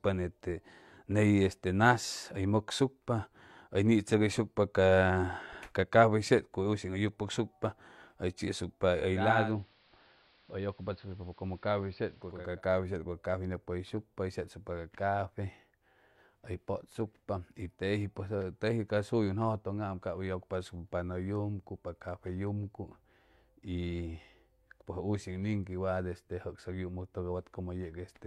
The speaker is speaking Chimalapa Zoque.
nete ney este nas hʉy mʉksucpa hʉy nitzʉgʉyshucpa ca ca cafey seycuy ushiŋ hʉy yucpʉysucpa hʉy chisucpa hʉy ladu hʉy ʉcupachʉcsucpa como cafey setcuy cafey setcuy cafey nʉcpʉgʉyshucpa hʉy setsucpa ca cafey hʉy pʉtsucpa y teji pues teji ca suyu ʉn jʉjʉtʉŋam cap hʉy ʉcupachʉcsucpa pa nʉʉ yumcuy pa cafey yumcuy y pʉj ushiŋ niqui wat este jʉgsʉk yumʉ todo wat como yeg este